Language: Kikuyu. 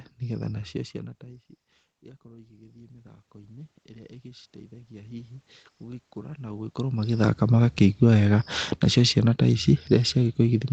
nĩgetha nacio ciana ta ici, igakorũo igĩgĩthiĩ mĩthakoinĩ, ĩrĩa ĩgĩciteithagia hihi gũgĩkũra na gũgĩkorũo magĩthaka magakĩigua wega. Nacio ciana ta ici, rĩrĩa ciagĩkoruo cigĩthiĩ